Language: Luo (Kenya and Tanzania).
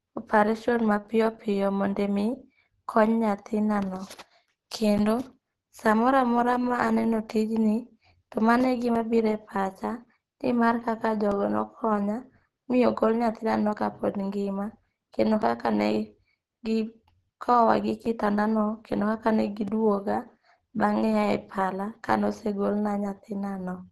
operation mapiyo piyo mondo omi kony nyathinano. Kendo saa moro amora ma aneno tijni to mano e gima biro e pacha, ni mar kaka jogo nokonya, mi ogol nyathinano kapog ngima, kendo kaka ne gikowa gi kitandano, kendo kaka negidwoga bangé ae pala kaneosegolna nyathinano.